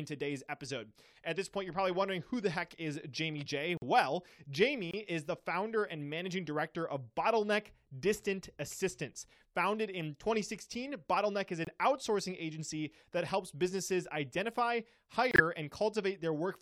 today's episode. At this point, you're probably wondering who the heck is is Jaime Jay? Well, Jaime is the founder and managing director of Bottleneck Distant Assistants. Founded in 2016, Bottleneck is an outsourcing agency that helps businesses identify, hire, and cultivate their workforce